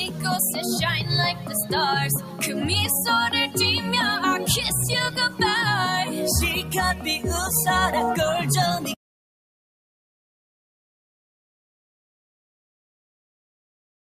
두 사람 걸전이